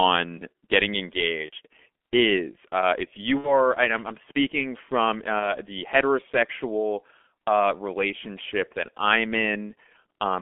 on getting engaged is uh, if you are, I'm, I'm, speaking from uh, the heterosexual uh, relationship that I'm in, um,